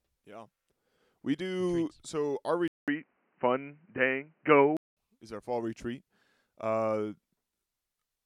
Yeah, we do. Retreats? So our retreat, fun, dang, go is our fall retreat. Uh,